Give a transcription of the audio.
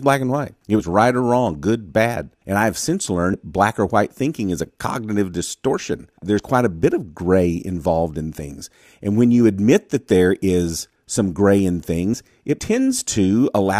black and white. It was right or wrong, good, bad. And I've since learned that black or white thinking is a cognitive distortion. There's quite a bit of gray involved in things. And when you admit that there is some gray in things, it tends to allow